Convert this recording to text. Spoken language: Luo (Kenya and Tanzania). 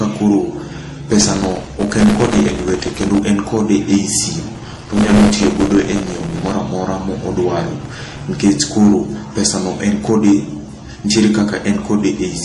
ka koro pesa no ok en kode e lwete, kendo en kode ei simu. Onyalo tiyo godo e nyiewo gimoramora modwaro nikech koro pesa no en kode, nitie kaka en kode ei